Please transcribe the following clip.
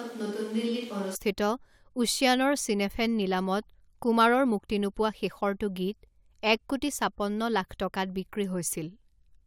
নতুন দিল্লীত অনুষ্ঠিত ওছিয়ানৰ চিনেফেন নিলামত কুমাৰৰ মুক্তি নোপোৱা শেষৰটো গীত এক কোটি ছাপন্ন লাখ টকাত বিক্ৰী হৈছিল।